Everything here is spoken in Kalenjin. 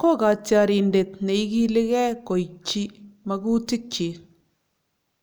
ko kotiorindet neigiligei koichi magutikyi